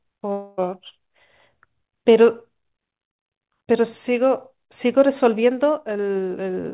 por- por- pero pero sigo sigo resolviendo el, el-